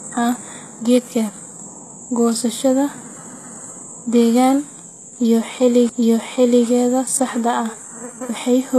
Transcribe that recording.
geedka. Goosashada degan iyo xilligeeda saxda ah waxay